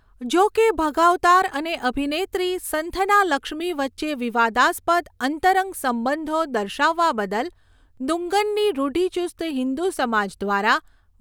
જોકે, ભગાવતાર અને અભિનેત્રી સંથનાલક્ષ્મી વચ્ચે વિવાદાસ્પદ અંતરંગ સંબંધો દર્શાવવા બદલ 'દુંગન'ની રૂઢિચુસ્ત હિંદુ સમાજ દ્વારા